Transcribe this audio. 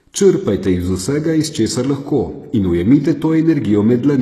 Črpajte iz vsega, iz česar lahko, in ujemite to energijo med